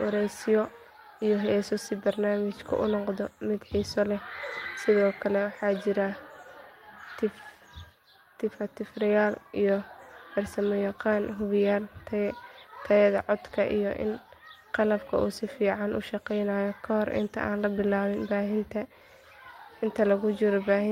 wareysiyo iyo heeso si barnaamijku u noqdo mid xiiso leh sidoo kale waxaa jira tifaftirayaal iyo farsamayaqaanno hubiya tayada codka iyo in qalabka uu si fiican u shaqeynayo kahor inta aan la bilaabin baahinta inta lagu jiro baahinta